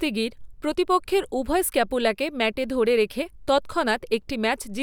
কুস্তিগীর প্রতিপক্ষের উভয় স্ক্যাপুলাকে ম্যাটে ধরে রেখে তৎক্ষণাত একটি ম্যাচ